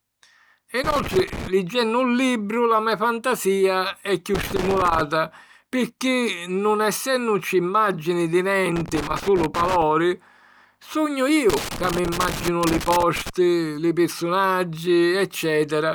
E inoltri, liggennu un libru la me fantasìa è chiù stimulata pirchì, nun essènnuci imàgini di nenti ma sulu palori, sugnu iu ca mi imàginu li posti, li pirsunaggi eccètera.